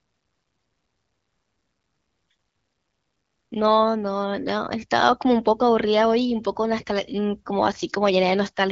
No, no, no, he estado como un poco aburrida hoy y un poco nostal- mm, como así, como llena de nostalgia,